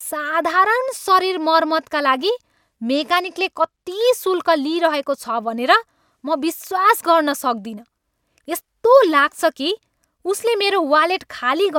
साधारण शरीर मर्मतका लागि मेकानिकले कति शुल्क लिइरहेको छ भनेर म विश्वास गर्न सक्दिन! यस्तो लाग्छ कि उसले मेरो वालेट खाली